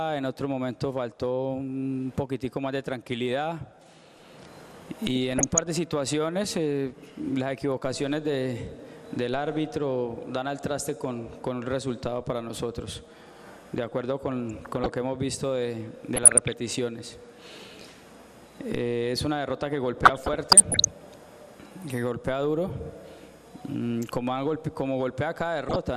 en otros momentos faltó un poquitico más de tranquilidad y en un par de situaciones eh, las equivocaciones del árbitro dan al traste con, con, el resultado para nosotros, de acuerdo con, con lo que hemos visto de, de las repeticiones. Eh, es una derrota que golpea fuerte, que golpea duro, mm, como, golpea cada derrota,